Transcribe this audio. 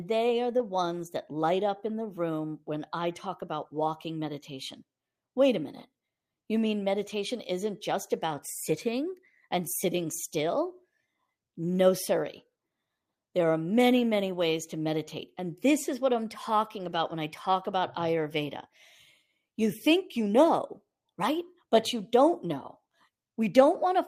they are the ones that light up in the room when I talk about walking meditation. Wait a minute. You mean meditation isn't just about sitting and sitting still? No, sorry. There are many, many ways to meditate. And this is what I'm talking about when I talk about Ayurveda. You think you know, right? But you don't know. We don't want to